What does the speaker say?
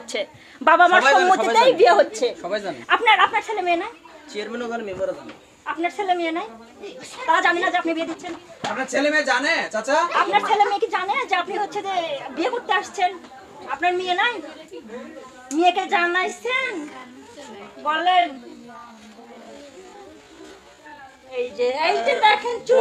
হচ্ছে বাবা মার সম্মতিতেই বিয়ে হচ্ছে আপনার আপনার ছেলে মেয়ে না আপনার ছেলে মেয়ে নাই তারা জানে না যে আপনি বিয়ে দিচ্ছেন আপনার ছেলে মেয়ে জানে চাচা আপনার ছেলে মেয়ে কি জানে যে আপনি হচ্ছে যে বিয়ে করতে আসছেন আপনার মেয়ে নাই মেয়েকে জানাইছেন বলেন